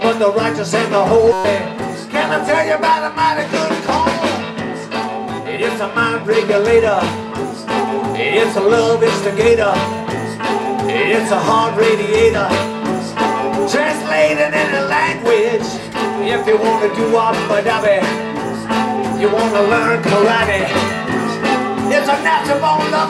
and the righteous and the holy. Can I tell you about a mighty good call? It is a mind regulator. It's a love instigator. It's a heart radiator. Translated any language. If you want to do Abu you want to learn karate. It's a natural lover's